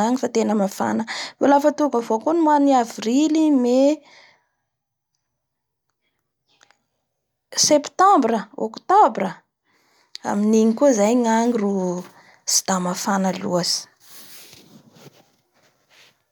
gnagny fa tena mafana. Fa lafa tonga avao koa ny Avril May setembre, Octobre amin'igny koa zay ny agny ro tsy da mafana loatsy.